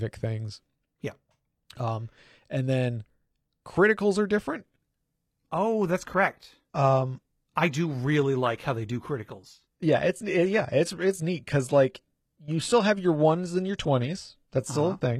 things. Yeah. Um, and then criticals are different. Oh, that's correct. Um, I do really like how they do criticals. Yeah, it's it, yeah, it's it's neat because like you still have your ones and your twenties. That's still uh-huh. a thing.